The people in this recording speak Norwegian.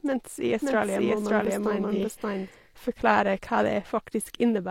Mens i Australia må man bestandig forklare hva det faktisk innebærer.